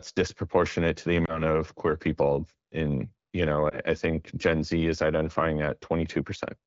disproportionate to the amount of queer people in you know, I, I think Gen Z is identifying at 22%.